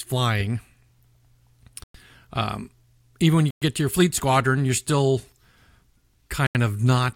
flying. Um, even when you get to your fleet squadron, you're still kind of not